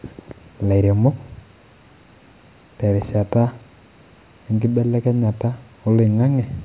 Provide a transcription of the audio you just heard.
ilairemok terishata enkibelekenyata oloing'ang'e,